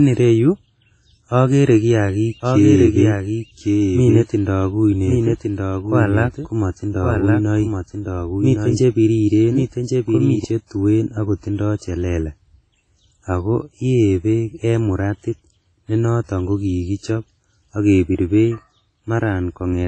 ireyu okere kiakik chee beek mi netondo kuinet ii ko alak komotindo kuinoik miten chebiriren ii ak komi chetuen ak kotindo chelelach ako yee beek en muratit nenoton kokikichob ak kebir beek kongeten